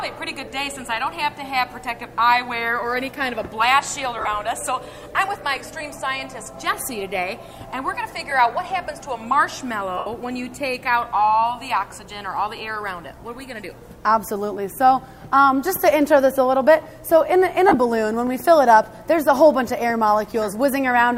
a pretty good day since I don't have to have protective eyewear or any kind of a blast shield around us. So I'm with my extreme scientist, Jesse, today, and we're going to figure out what happens to a marshmallow when you take out all the oxygen or all the air around it. What are we going to do? Absolutely. So um, just to intro this a little bit, so in, in a balloon, when we fill it up, there's a whole bunch of air molecules whizzing around